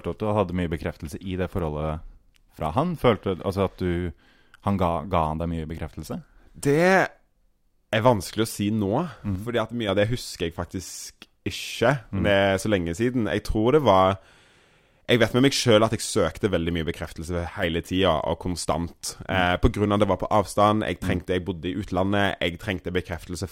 du at du hadde mye bekreftelse i det forholdet fra han? Følte du altså at du Han ga, ga han deg mye bekreftelse? Det er vanskelig å si nå. Mm. Fordi at mye av det husker jeg faktisk ikke. Men det er så lenge siden. Jeg tror det var jeg vet med meg sjøl at jeg søkte veldig mye bekreftelse hele tida og konstant. Mhm. Eh, av det var på avstand, jeg mhm. trengte, jeg bodde i utlandet, jeg trengte bekreftelse